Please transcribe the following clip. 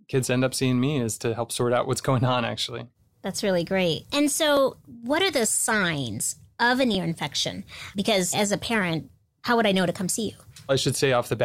kids end up seeing me is to help sort out what's going on, actually. That's really great. And so, what are the signs of an ear infection? Because as a parent, how would I know to come see you? I should say off the